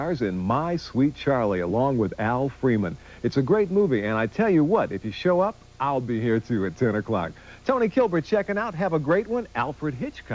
in My Sweet Charlie along with Al Freeman. It's a great movie, and I tell you what, if you show up, I'll be here too at 10 o'clock. Tony Kilbert checking out. Have a great one. Alfred Hitchcock